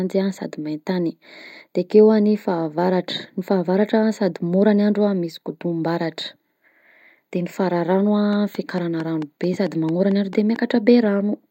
an sady main-tany, de akeo a ny fahavaratra, ny fahavaratra no sady moragn'andro a misy kodoam-baratra, de ny fararano an, fiakarana rano be sady magnoragn'andro de miakatra be ny rano.